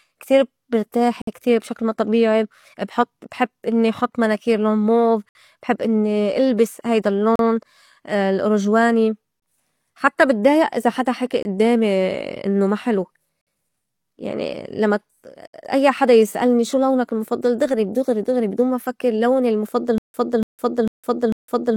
كتير برتاح كتير بشكل ما طبيعي بحُط بحب إنّي حُط مناكير لون موف، بحب إنّي ألبس هيدا اللّون الأرجواني، حتّى بدّايئ إذا حدا حكي أدّامي إنّو ما حلو، يعني لمّا أيّا حدا يسألني شو لونك المُفضّل؟ دغري- دغري- دغري بي دون ما فكّر لوني المُفضّل